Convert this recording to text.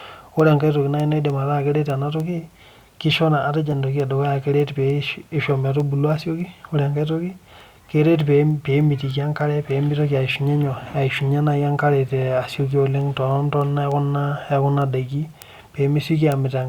ore enkae toki nai nataa kidim neret enatokikisho naa atejo entoki edukuya keret pebulu ore entoki eare na keret pemitoki aishunye enkarebtontona pemesieki amit